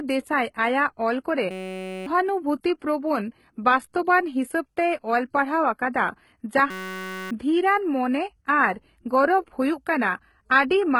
ᱫᱮᱥᱟᱭ ᱟᱭᱟᱜ ᱚᱞ ᱠᱚᱨᱮ ''ᱥᱚᱦᱟᱱᱩᱵᱷᱩᱛᱤᱯᱨᱚᱵᱚᱱ" ᱵᱟᱥᱛᱚᱵᱟᱛ ᱦᱤᱥᱟᱹᱵ ᱛᱮᱭ ᱚᱞᱯᱟᱲᱦᱟᱣ ᱟᱠᱟᱫᱟ ᱡᱟᱸᱦᱟ ᱫᱷᱤᱨᱟᱱ ᱢᱚᱱᱮ ᱟᱨ ᱜᱚᱨᱚᱵ ᱦᱩᱭᱩᱜ ᱠᱟᱱᱟ ᱟᱹᱰᱤ